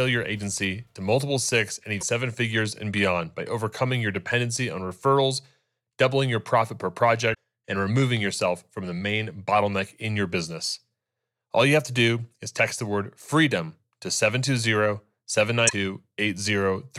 your agency to multiple six and seven figures and beyond by overcoming your dependency on referrals, doubling your profit per project, and removing yourself from the main bottleneck in your business. All you have to do is text the word freedom to 720 792 8036.